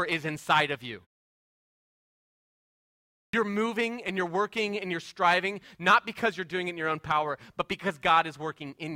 is inside of you. You're moving and you're working and you're striving, not because you're doing it in your own power, but because God is working in